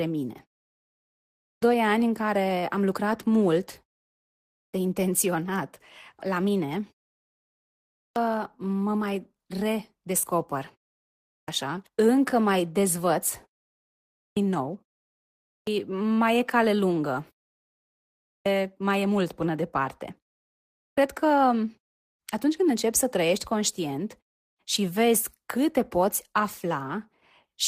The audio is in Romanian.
mine. 2 ani în care am lucrat mult și intenționat la mine, mă mai redescoper, așa, încă mai dezvăț ca din nou și mai e cale lungă. zice, mai e mult până departe. De cred că atunci când începi să trăiești conștient și vezi câte poți afla